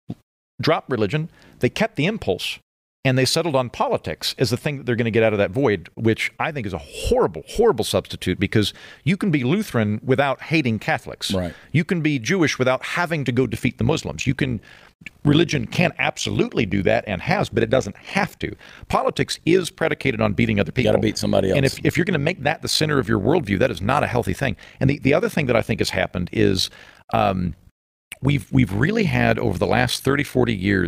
dropped religion, they kept the impulse and they settled on politics as the thing that they're going to get out of that void, which I think is a horrible, horrible substitute because you can be Lutheran without hating Catholics. Right. You can be Jewish without having to go defeat the Muslims. You can religion can absolutely do that and has, but it doesn't have to. Politics is predicated on beating other people. You gotta beat somebody else. And if, if you're gonna make that the center of your worldview, that is not a healthy thing. And the, the other thing that I think has happened is um, we've we've really had over the last 30 40 years